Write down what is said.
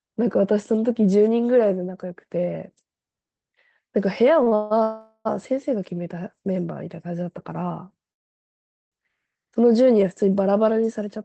なんか私その時10人ぐらいで仲良くて、なんか部屋は先生が決めたメンバーみたいな感じだったから、その10人は普通にバラバラにされちゃっ